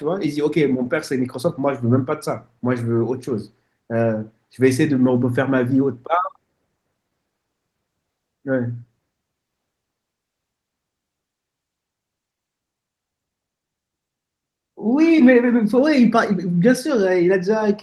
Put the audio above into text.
vois. Ils disent, OK, mon père, c'est Microsoft, moi, je veux même pas de ça. Moi, je veux autre chose. Euh, je vais essayer de me refaire ma vie autre part. Ouais. Oui, mais, mais, mais Fauré, il par- il- bien sûr, euh, il a déjà